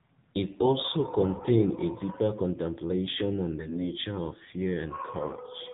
It also contains a deeper contemplation on the nature of fear and courage.